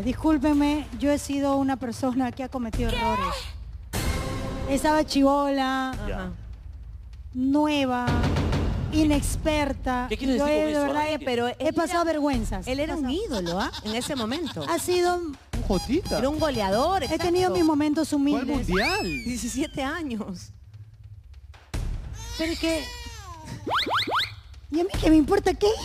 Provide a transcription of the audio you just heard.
discúlpenme. Yo he sido una persona que ha cometido errores. Estaba chivola, nueva, inexperta. ¿Qué quieres decir de Verdad, pero he pasado vergüenzas. Él era un ídolo, ¿ah? En ese momento. Ha sido era un goleador. He tenido mis momentos humildes. mundial? 17 años. Pero que... ¿Y a mí qué me importa qué